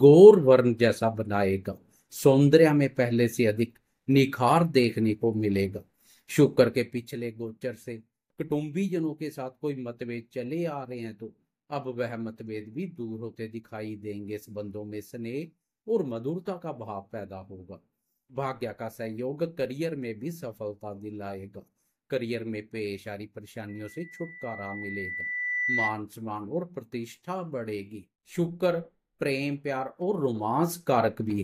गौर वर्ण जैसा बनाएगा सौंदर्य में पहले से अधिक निखार देखने को मिलेगा शुक्र के पिछले गोचर से कुटुंबी जनों के साथ कोई मतभेद चले आ रहे हैं तो अब वह मतभेद भी दूर होते दिखाई देंगे संबंधों में स्नेह और मधुरता का भाव पैदा होगा भाग्य का सहयोग करियर में भी सफलता दिलाएगा करियर में पेश आ रही परेशानियों से छुटकारा मिलेगा मान सम्मान और प्रतिष्ठा बढ़ेगी शुक्र प्रेम प्यार और रोमांस कारक भी